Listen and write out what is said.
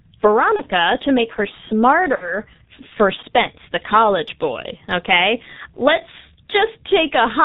Veronica to make her smarter for Spence, the college boy. Okay? Let's just take a hot